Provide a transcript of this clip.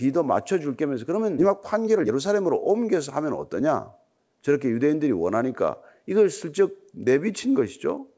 비도 맞춰줄 겸해서 그러면 마지막 판결을 예루살렘으로 옮겨서 하면 어떠냐? 저렇게 유대인들이 원하니까 이걸 슬쩍 내비친 것이죠.